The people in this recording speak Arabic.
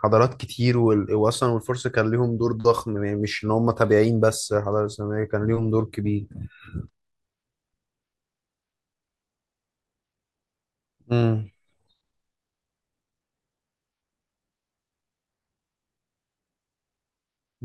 حضارات كتير وال- وأصلا والفرس كان ليهم دور ضخم يعني مش إن هم تابعين بس الحضارة الإسلامية كان ليهم دور كبير مم.